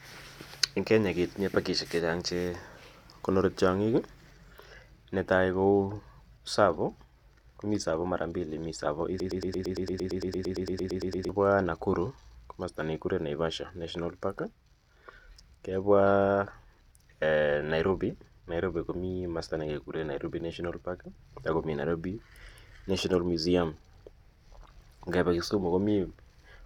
En Kenya ketinye pakishek che chang' che konori tiang'ik. Ne tai ko Tsavo, komi Tsavo konyil aeng' mi Tsavo East Kepwaa Nakuru komasta ne kikure Naivasha National Park. Kepwa Nairobi, Nairobi komi komasta ne kekure Nairobi National Park ako mi Nairobi National Museaum. Ngepa Kisumu komi